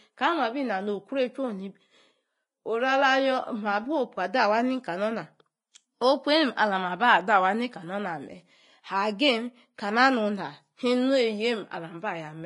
Orua ala yoor ahin aba wopu aba wa ni kana, opu alam aba da wa ni ka noor na, opueim alami aba dawa ni ka no name hagim. Kana nung ina hin nwe eyeim ala mi aba yaa me.